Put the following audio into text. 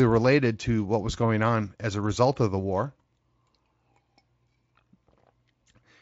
related to what was going on as a result of the war.